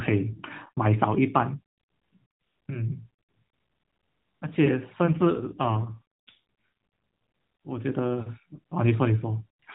可以买少一半。嗯，而且甚至啊、呃我觉得啊，你说你说。